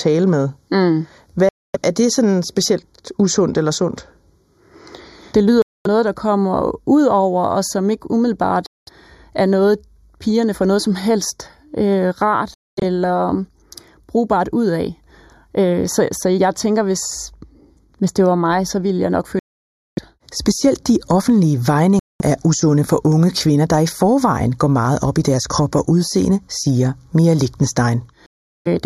tale med. Mm. Hvad, er det sådan specielt usundt eller sundt? Det lyder noget, der kommer ud over, og som ikke umiddelbart er noget, pigerne får noget som helst øh, rart eller brugbart ud af. Øh, så, så jeg tænker, hvis, hvis det var mig, så ville jeg nok føle Specielt de offentlige vejninger er usunde for unge kvinder, der i forvejen går meget op i deres krop og udseende, siger Mia Lichtenstein. Øh,